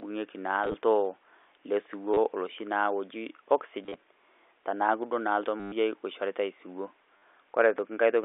nibunkieki naa oltoo oloshi naa oji oxygen teneeku naa oltamoyiai oishoritai siwu. Ore aitoki nkae toki